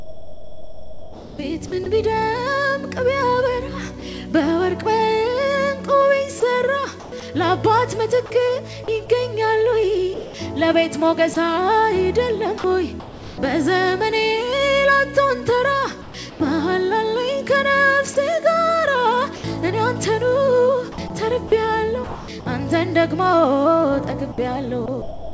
ሞገስ አይደለም ወይ በዘመኔ ላንተን ተራ መሀል ከነፍሴ ጋራ እኔ አንተኑ ተርቤያለሁ፣ አንተን ደግሞ ጠግቤያለሁ።